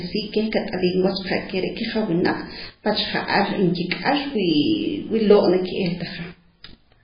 si kat'aliim wach qa'keh re' kijawinaq pach ja'ar nkik'ar wi loo' naak ki'iltaja